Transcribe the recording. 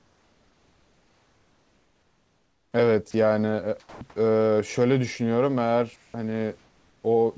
evet yani e, e, şöyle düşünüyorum eğer hani o